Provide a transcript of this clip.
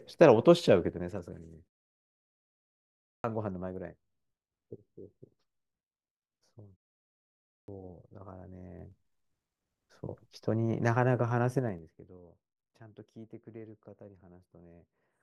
そしたら落としちゃうけどね、さすがにね。晩ご飯の前ぐらい。そうそうそう。そうそう、だからね、そう、人になかなか話せないんですけど、ちゃんと聞いてくれる方に話すとね、